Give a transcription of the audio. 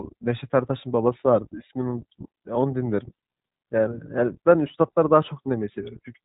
Neşet Ertaş'ın babası vardı. İsmini unuttum. Ya onu dinlerim. Yani, yani ben üstatları daha çok dinlemeyi seviyorum. Çünkü